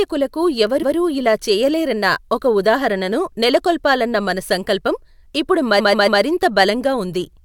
అమాయకులకు ఎవరూ ఇలా చేయలేరన్న ఒక ఉదాహరణను నెలకొల్పాలన్న మన సంకల్పం ఇప్పుడు మరింత బలంగా ఉంది.